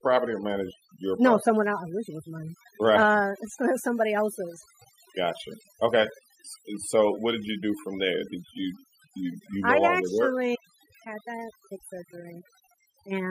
property or managed your property? No, someone else. I wish it was mine. Right. Uh, somebody else's. Gotcha. Okay. So what did you do from there? Did you you you no I actually work? had that foot surgery and